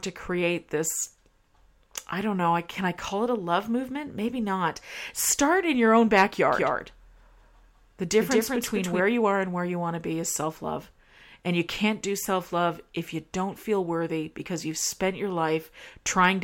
to create this I don't know, can I call it a love movement? Maybe not. Start in your own backyard. The difference between where you are and where you want to be is self love. And you can't do self love if you don't feel worthy because you've spent your life trying to